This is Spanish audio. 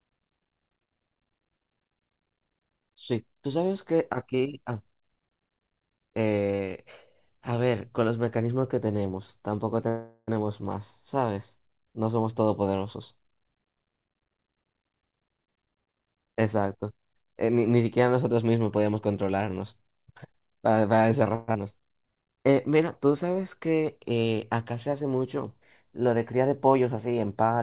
Sí, tú sabes que aquí... ah, Eh, a ver, con los mecanismos que tenemos, tampoco tenemos más, ¿sabes? No somos todopoderosos. Exacto. Eh, ni, ni siquiera nosotros mismos podíamos controlarnos para, para encerrarnos. Eh, mira, tú sabes que eh, acá se hace mucho lo de cría de pollos así en patios